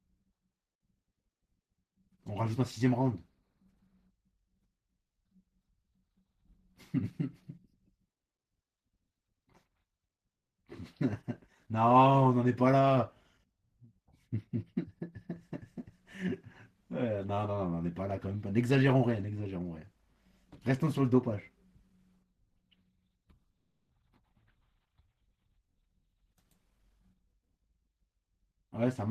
On rajoute un sixième round. Non, on n'en est pas là. Ouais, non, non, on n'en est pas là quand même pas. N'exagérons rien, n'exagérons rien. Restons sur le dopage. Ouais, ça